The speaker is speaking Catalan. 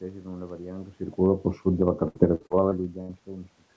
en una variant que circula pel sud de la carretera actual, allunyant-se uns